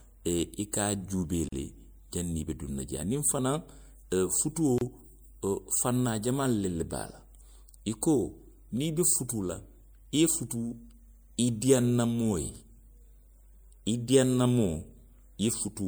ee, i ka a juubee le, janniŋ i be duŋ na jee. Aniŋ fanaŋ, futuo. o fanna jamaa lelu le be a la. I ko, niŋ i be futuu la, i ye futuu i diiyaanna moo ye. I diiyaanna moo. i ye futuu